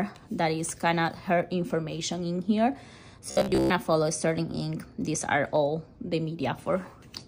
that is kind of her information in here. So if you want to follow Sterling Ink, these are all the media for